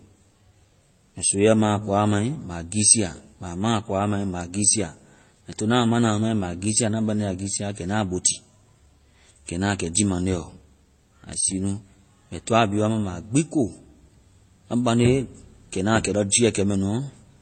Mɛ soiɛ ma a mai, mɛ aa giisia. Mɛ a ma kua mai, mɛ a giisia. Mɛ tona a mana a mai. Na baŋde, kɛ na boti. Kɛ na kɛ jii maŋde ɔ. Mɛ sii nu. Mɛ toa a bi wa mana mɛ a gbi ko. Na baŋde, kɛ na kɛ lɔ jiiɛ kɛmɛnuɔ